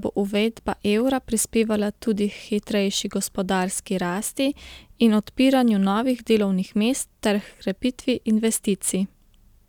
bo uvedba evra prispevala tudi k hitrejši gospodarski rasti in odpiranju novih delovnih mest ter h krepitvi investicij.